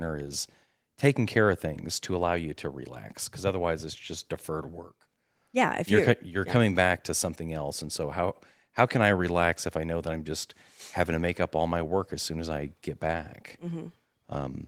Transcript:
is taking care of things to allow you to relax because otherwise it's just deferred work. Yeah, if you're you're, you're yeah. coming back to something else, and so how how can I relax if I know that I'm just having to make up all my work as soon as I get back? Mm-hmm. Um,